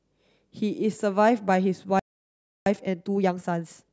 he is survive by his wife and two young sons